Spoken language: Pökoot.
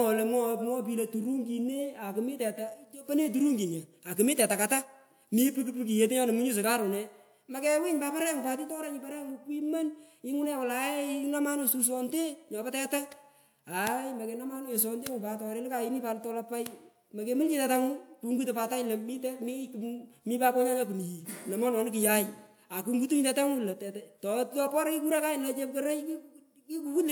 mwoghoi pich lo turungin eeh akumi teta chopo ne turungin nya akumi teta kata mi puki puki yete nyonomunyi sukarune make winyi pat parenyu kwimon ingunanyi wolae inamanunyi suswonte nyopo teta aay mokanamanunyi pat swonte pat torelu kayini pat tolapai mokemulchini nye tetangu kungu pat tany lo mi te mi paponya nyapunu yi kra nomonwanu kuyay akungutu nyu tetangu lo tetongu lo poro kikuronyi kayna chepkoroi kikughut